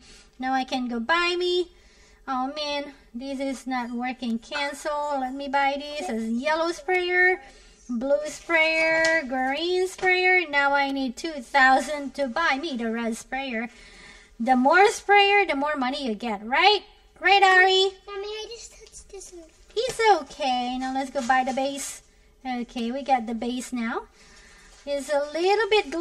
Now I can go buy me oh man this is not working cancel let me buy this as yellow sprayer blue sprayer green sprayer now i need 2000 to buy me the red sprayer the more sprayer the more money you get right right arri mommy i just touched this one he's okay now let's go buy the base okay we got the base now it's a little bit